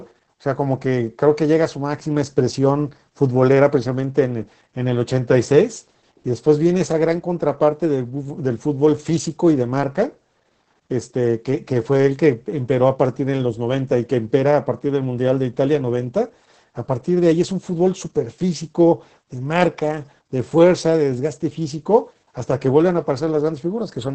o sea, como que creo que llega a su máxima expresión futbolera precisamente en el, en el 86, y seis, y después viene esa gran contraparte del, buf- del fútbol físico y de marca, este, que, que fue el que emperó a partir de los noventa y que impera a partir del Mundial de Italia noventa A partir de ahí es un fútbol superfísico, de marca, de fuerza, de desgaste físico, hasta que vuelven a aparecer las grandes figuras que son